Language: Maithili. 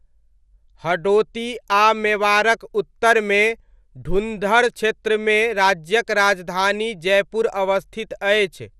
हडोती आ मेवाड़क उत्तरमे, ढुन्धर क्षेत्रमे, राज्यक राजधानी जयपुर अवस्थित अछि।